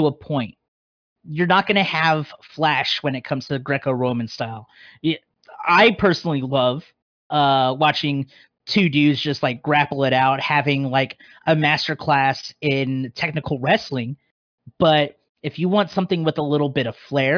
a point you're not going to have flash when it comes to Greco-Roman style. I personally love uh, watching two dudes just like grapple it out, having like a master class in technical wrestling. But if you want something with a little bit of flair